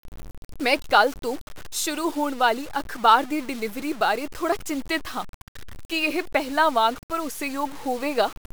ਮੈਂ ਕੱਲ੍ਹ ਤੋਂ ਸ਼ੁਰੂ ਹੋਣ ਵਾਲੀ ਅਖ਼ਬਾਰ ਦੀ ਡਿਲਿਵਰੀ ਬਾਰੇ ਥੋੜਾ ਚਿੰਤਤ ਹਾਂ। ਕੀ ਇਹ ਪਹਿਲਾਂ ਵਾਂਗ ਭਰੋਸੇਯੋਗ ਹੋਵੇਗਾ?